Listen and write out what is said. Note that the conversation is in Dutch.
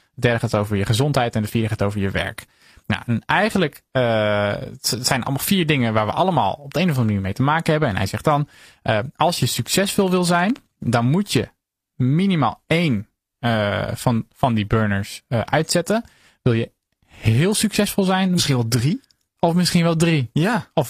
De derde gaat over je gezondheid. En de vierde gaat over je werk. Nou, en eigenlijk uh, het zijn allemaal vier dingen waar we allemaal op de een of andere manier mee te maken hebben. En hij zegt dan, eh, als je succesvol wil zijn, dan moet je minimaal één eh, van, van die burners uitzetten. Wil je heel succesvol zijn, dan misschien wel drie? Of misschien wel drie. Ja. Of,